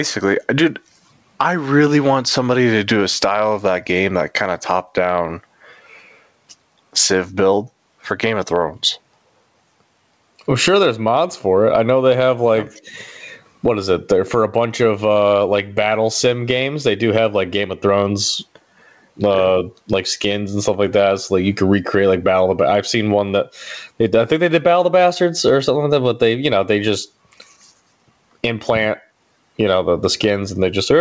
Basically, dude, I really want somebody to do a style of that game, that kind of top down Civ build for Game of Thrones. Well, sure, there's mods for it. I know they have like, what is it? There for a bunch of uh like battle sim games. They do have like Game of Thrones, uh, like skins and stuff like that. So like you could recreate like Battle of the. I've seen one that I think they did Battle of the Bastards or something like that. But they, you know, they just implant you know the, the skins and they just all